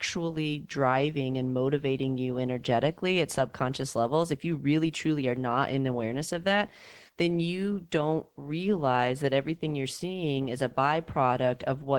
actually driving and motivating you energetically at subconscious levels, if you really truly are not in awareness of that, then you don't realize that everything you're seeing is a byproduct of what